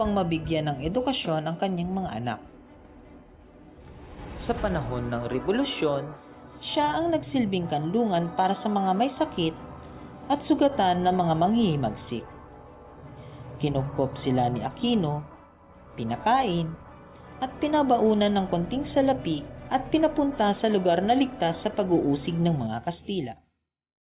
mabigyan ng edukasyon ang kanyang mga anak. Sa panahon ng revolusyon, siya ang nagsilbing kanlungan para sa mga may sakit at sugatan ng mga manghihimagsik. Kinukop sila ni Aquino, pinakain, at pinabaunan ng konting salapi at pinapunta sa lugar na ligtas sa pag-uusig ng mga Kastila.